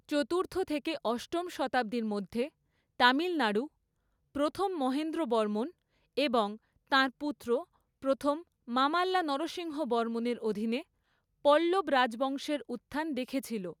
চতুর্থ থেকে অষ্টম শতাব্দীর মধ্যে, তামিলনাড়ু প্রথম মহেন্দ্রবর্মণ এবং তাঁর পুত্র প্রথম মামাল্লা নরসিংহবর্মনের অধীনে পল্লব রাজবংশের উত্থান দেখেছিল।